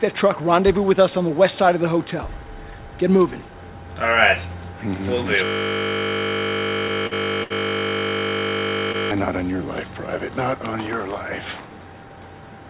that truck, rendezvous with us on the west side of the hotel. Get moving. All right we mm-hmm. Will do. not on your life, Private. Not on your life.